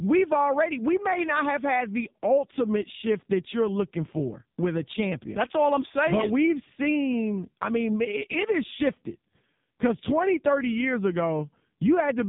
we've already we may not have had the ultimate shift that you're looking for with a champion. That's all I'm saying. But we've seen, I mean, it has shifted. Cuz 20, 30 years ago, you had to